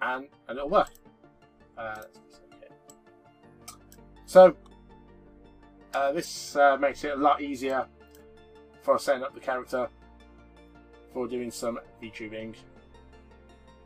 and, and it'll work. Uh, so uh, this uh, makes it a lot easier for setting up the character for doing some VTubing.